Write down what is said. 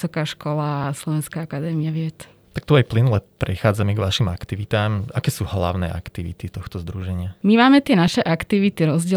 Vysoká škola a Slovenská akadémia vied. Tak tu aj plynule prechádzame k vašim aktivitám. Aké sú hlavné aktivity tohto združenia? My máme tie naše aktivity rozdelené